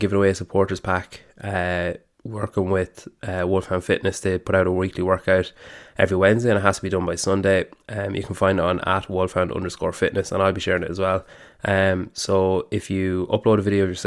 giving away a supporters pack. Uh, working with uh, Wolfhound Fitness, they put out a weekly workout every Wednesday and it has to be done by Sunday. Um, you can find it on at Wolfhound underscore fitness and I'll be sharing it as well. Um, so if you upload a video of yourself